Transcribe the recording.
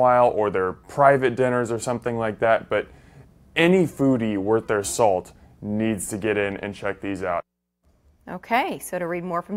while or they're private dinners or something like that. But any foodie worth their salt needs to get in and check these out. Okay, so to read more from